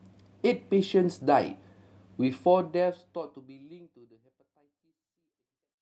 eight patients died with four death thought to be linked to the Hepatitis C infection